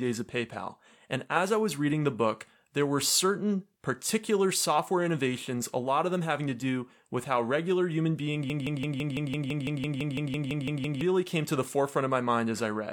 days of PayPal. And as I was reading the book, there were certain particular software innovations, a lot of them having to do with how regular human being really came to the forefront of my mind as I read.